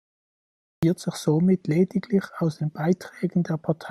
finanziert sich somit lediglich aus den Beiträgen der